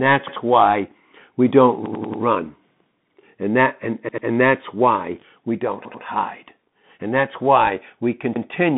that's why we don't run. And, that, and, and that's why we don't hide. And that's why we continue